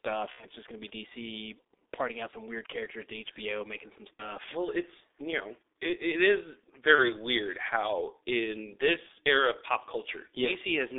stuff it's just going to be DC parting out some weird characters to HBO, making some stuff. Well, it's you know it, it is very weird how in this era of pop culture, yes. DC has